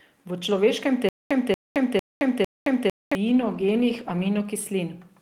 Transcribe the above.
V človeškem proteinogenih aminokislin.